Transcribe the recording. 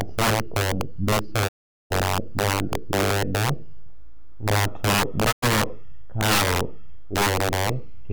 kod duso kogno mag lwedo, ng'ato biro kawo wembe